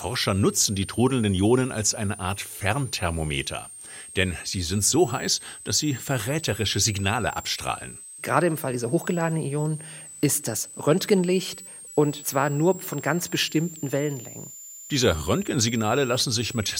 Forscher nutzen die trudelnden Ionen als eine Art Fernthermometer. Denn sie sind so heiß, dass sie verräterische Signale abstrahlen. Gerade im Fall dieser hochgeladenen Ionen ist das Röntgenlicht und zwar nur von ganz bestimmten Wellenlängen. Diese Röntgensignale lassen sich mit